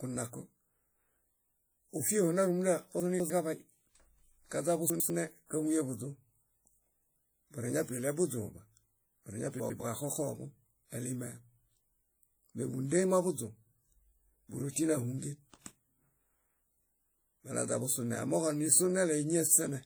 kunako. Ofieho húmunda naozuniġaḃa naźabusune káhuyẽḃuźũ. Boreñapi iɭebuźũḃa, boreñapi boġaxoxoḃom, elimem. Méḃundema buźũ, bórotinahungen balaźaḃusune. Amooġo nisunele éñi esene;